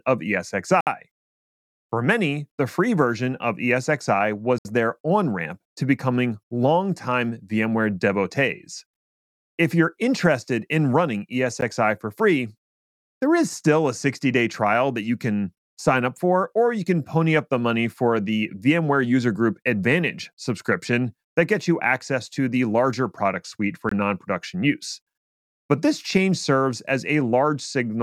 of ESXi. For many, the free version of ESXi was their on ramp to becoming longtime VMware devotees. If you're interested in running ESXi for free, there is still a 60 day trial that you can sign up for, or you can pony up the money for the VMware User Group Advantage subscription that gets you access to the larger product suite for non production use. But this change serves as a large signal